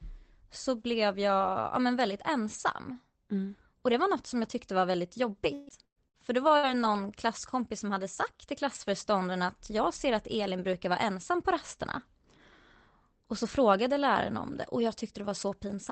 Så blev jag, ja men väldigt ensam. Mm. Och det var något som jag tyckte var väldigt jobbigt. För då var det någon klasskompis som hade sagt till klassföreståndaren att jag ser att Elin brukar vara ensam på rasterna. Och så frågade läraren om det och jag tyckte det var så pinsamt.